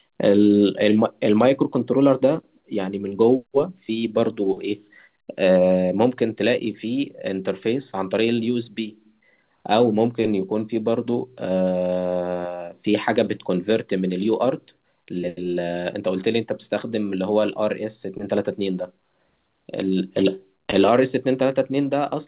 ال- الم- المايكرو كنترولر ده يعني من جوه فيه برضو ايه آه ممكن تلاقي فيه انترفيس عن طريق اليو اس بي او ممكن يكون فيه برضو آه في حاجه بتكونفرت من اليو ارت لل آه، انت قلت لي انت بتستخدم اللي هو الار اس 232 ده الار اس 232 ده